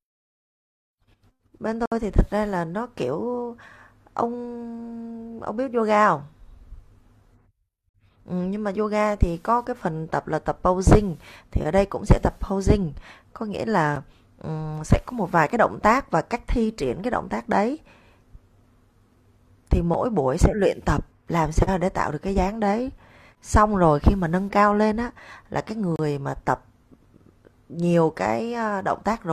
bên tôi thì thật ra là nó, kiểu ông ông biết yoga không Ừm, nhưng mà yoga thì có cái phần tập là tập posing, thì ở đây cũng sẽ tập posing, có nghĩa là, ừm, sẽ có một vài cái động tác và cách thi triển cái động tác đấy. Thì mỗi buổi sẽ luyện tập làm sao để tạo được cái dáng đấy. Xong rồi khi mà nâng cao lên á, là cái người mà tập nhiều cái, ờ, động tác